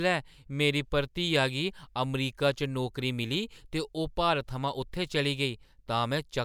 मेरी भतरीआ गी अमरीका च नौकरी मिली ते ओह् भारत थमां उत्थै चली गेई तां में